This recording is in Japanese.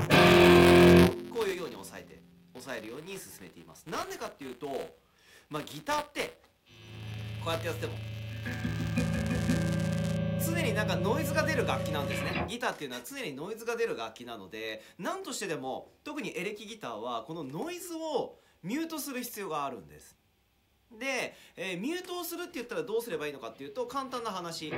こういうように押さえて、押さえるように進めています。なんでかっていうと、まあ、ギターって、こうやってやっても。常になんかノイズが出る楽器なんですねギターっていうのは常にノイズが出る楽器なので何としてでも特にエレキギターはこのノイズをミュートする必要があるんですで、えー、ミュートをするって言ったらどうすればいいのかっていうと簡単な話